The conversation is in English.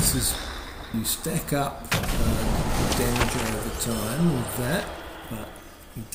is you stack up uh, damage over time with that, but you